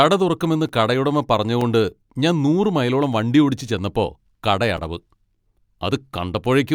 കട തുറക്കുമെന്ന് കടയുടമ പറഞ്ഞ കൊണ്ട് ഞാൻ നൂറ് മൈലോളം വണ്ടിയോടിച്ച് ചെന്നപ്പോ കടയടവ്. അത് കണ്ടപ്പോഴേക്കും